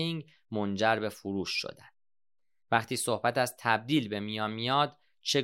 منجر به فروش شدن. وقتی صحبت از تبدیل به میان میاد